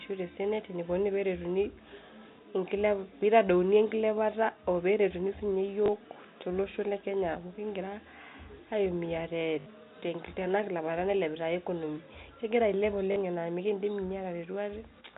ashu tesanate enikoni peretuni inkelp, pitadouni enkilepata operetuni sininye yiok otolosho lekenya amu kingira aimua te tenakilepata nailepita economy, kegira ailep oleng' enaa mikindim ninye ataretu ate,